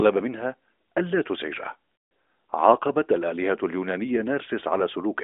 منها ألا تزعجه عاقبت الآلهة اليونانية نارسس على سلوكه